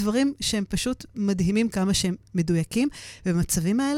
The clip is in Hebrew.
דברים שהם פשוט מדהימים כמה שהם מדויקים. ובמצבים האלה,